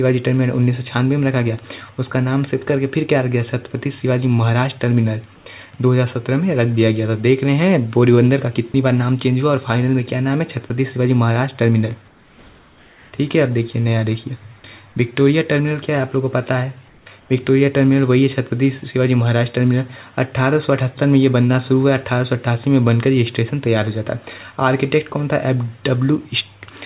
Shivaji terminal उन्नीस सौ में रखा गया उसका नाम शिफ्ट करके फिर क्या रख गया छत्रपति शिवाजी महाराज टर्मिनल 2017 में रख दिया गया था देख रहे हैं बोरीबंदर का कितनी बार नाम चेंज हुआ और फाइनल में क्या नाम है छत्रपति शिवाजी महाराज टर्मिनल ठीक है अब देखिए नया देखिए विक्टोरिया टर्मिनल क्या है आप लोगों को पता है विक्टोरिया टर्मिनल वही है छत्रपति शिवाजी महाराज टर्मिनल अट्ठारह में ये बनना शुरू हुआ अट्ठारह में बनकर ये स्टेशन तैयार हो जाता है आर्किटेक्ट कौन था एफ डब्ल्यू